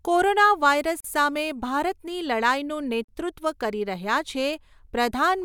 corona virus સામે ભારતની લડાઈનું નેતૃત્વ કરી રહ્યા છે પ્રધાનમંત્રી